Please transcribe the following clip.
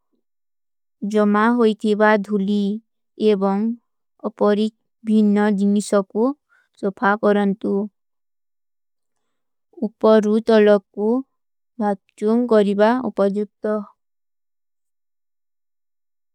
ଜମା ହୋଈଥିଵା ଧୁଲୀ ଏବଂଗ ଅପରିକ ଭୀନ୍ନ ଜିନିଷକୂ ସୋଫା କରଂତୂ। ଉପପରୂ ଦଲ୍ଲକୂ ମାତ୍ଚୂଂ କରିବା ଉପଜିପତୂ।